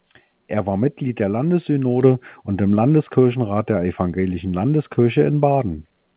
Er war Mitglied der Landessynode und im Landeskirchenrat der Evangelischen Landeskirche in Baden.